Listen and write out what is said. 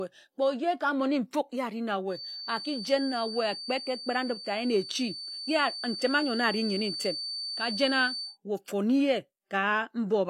weh kpe ojé ka mmone nfūk ye ari na weh aki jen na weh akpet ka ekpera-ndip ta ayin echi ye ntem ányo na ari nyene-ntem ka jen a weh ofone ye ka mba